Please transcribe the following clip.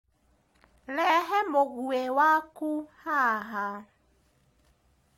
Rehe mũgwĩ waku haha.